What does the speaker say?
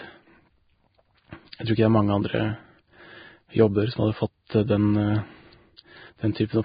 Jeg trur ikke det er mange andre jobber som hadde fått den den typen